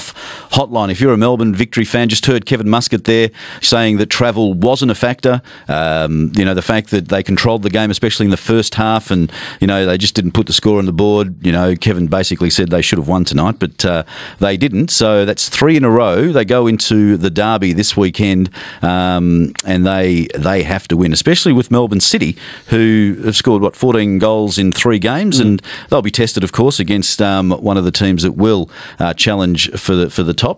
hotline. If you're a Melbourne victory fan, just heard Kevin Muscat there saying that travel wasn't a factor. Um, you know, the fact that they controlled the game, especially in the first half, and, you know, they just didn't put the score on the board. You know, Kevin basically said they should have won tonight, but uh, they didn't. So that's three in a row. They go into the derby this weekend, um, and they, they have to win, especially with Melbourne City, who have scored, what, 14 goals in three games, mm. and they'll be tested, of course, against um, one of the teams that will uh, challenge for the, for the top,